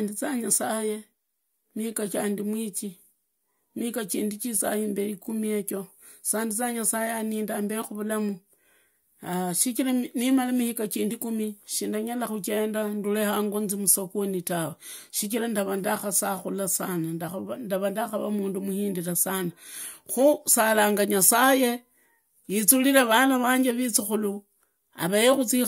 Sandizaa nyasaye miga jandimuiji, miga jindi jizaa imberi kumi yejo, sandizaa nyasaye aninde ambekhu vulamu, shichira nimala miga jindi kumi, shindanyala kujenda ndule kango nzi musogoni tawe, sichira ndavaa ndakhasakula sana, ndavaa ndakavaa mundu muhindra sana khu salanga nyasaye, yizurizive vana vanje visukhulu avaekhu